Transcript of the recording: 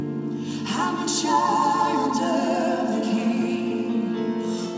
Oh.